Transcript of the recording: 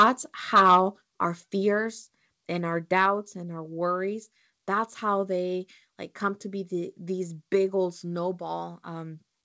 that's how our fears and our doubts and our worries that's how they like come to be the, these big old snowball um